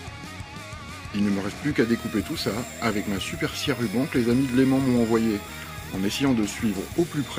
Il ne me reste plus qu'à découper tout ça avec ma super scie ruban que les amis de l'aimant m'ont envoyé, en essayant de suivre au plus près